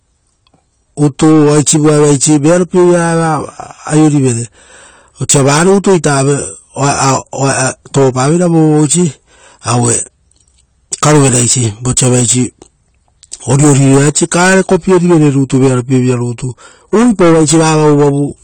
Utuu aisivua evaisi vearopievira va aiorivere osa vaa rutu ita, aue oaa tovopaveira voo vovoisi, aue karuveraisi vosa vaisi oriori vaisi. Karekopierivere rutu vearopie vira rutu, uvuipai vaisi vaa avau uvavu,